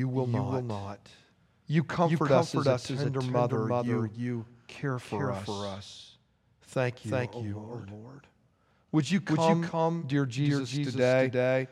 you will not. You comfort us as a tender mother. You care for us. Thank you, O oh Lord. Would you come, dear Jesus, today